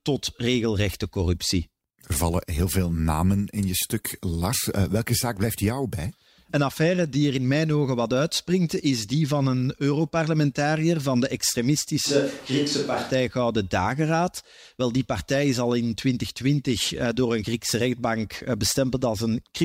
tot regelrechte corruptie. Er vallen heel veel namen in je stuk, Lars. Eh, welke zaak blijft jou bij? Een affaire die er in mijn ogen wat uitspringt, is die van een Europarlementariër van de extremistische Griekse partij Gouden Dageraad. Wel, die partij is al in 2020 eh, door een Griekse rechtbank eh, bestempeld als een